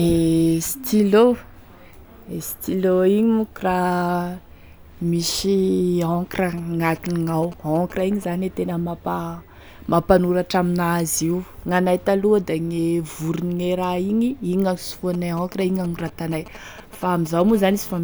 E stylo e stylo igny moa koa raha misy encre agnatinao, encre igny zany e tena mampa- mampanoratry amin'azy io, gn'anay taloha da gne vorone raha igny hanasofoagny e encre, igny gn'anoratanay, fa amin'izao moa zany fa